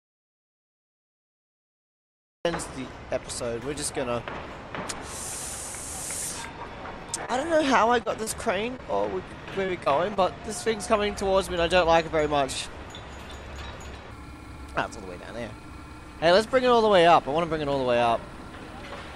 ends the episode we're just gonna I don't know how I got this crane or where we're going but this thing's coming towards me and I don't like it very much that's all the way down there Hey, let's bring it all the way up. I want to bring it all the way up.